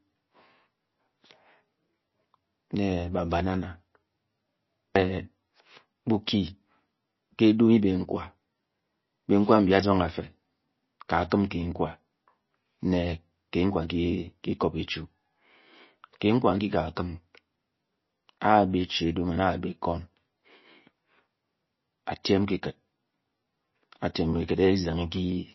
bé bukyi ke. edu nyi benkwo benkwo nyi azung afee. kaakim kenkwa ue wki la'kwop e-chu. kenkwa nki káákim we'kenkwa nkyi-ki kwōp e-chu. ueikwa nkyi kaakim aa'be-chi eduu ēmen aabe kwon a'tiem kiket. ezinge nki